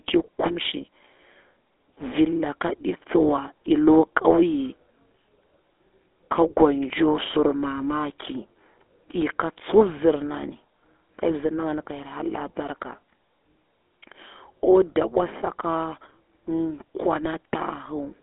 anti kumsi. Vir laka di tsuwa i lukwa kauye ka gonjo sur mamaki iy ka tsu mzir nani kamzirna ngini ka hyel vitsa le barka, a kwa ɗabwa saka kwa na tahu,